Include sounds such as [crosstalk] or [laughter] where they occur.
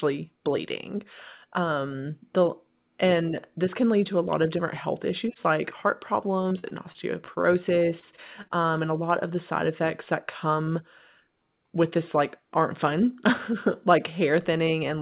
actually bleeding. Um, the and this can lead to a lot of different health issues like heart problems and osteoporosis, um, and a lot of the side effects that come with this like aren't fun [laughs] like hair thinning and